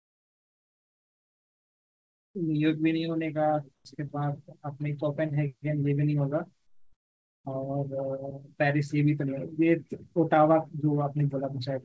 New York भी नहीं होने का उसके बाद अपने कोपेनहेगन ये भी नहीं होगा और अ, पेरिस ये भी तो नहीं होगा ये तो- ओटावा जो आपने बोला था शायद